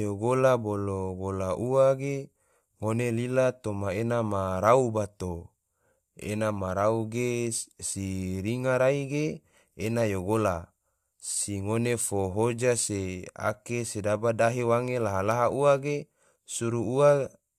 yo gola bolo gola ua ge, ngone lila toma en ma rau bato, ena ma rau ge si ringa rai ge ena yo gola, si ngone fo hoja se ake sedaba dahe wange laha-laha ua ge, suru ua